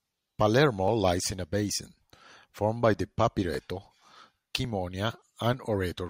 Palermo lies in a basin, formed by the Papireto, Kemonia and Oreto